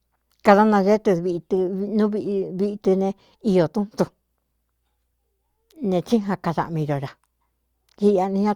kadá nazeé tɨvɨnú viꞌi vitɨ ne iō túntun ne tsí ja kasaꞌmi do ra ɨiꞌa ne ñá